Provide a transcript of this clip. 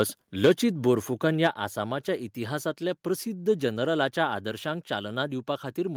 लचित बोरफुकन ह्या आसामाच्या इतिहासांतल्या प्रसिध्द जनरलाच्या आदर्शांक चालना दिवपा खातीर